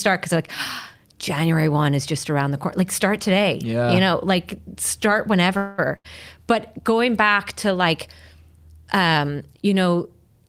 start because like ah, january 1 is just around the corner like start today yeah. you know like start whenever but going back to like um you know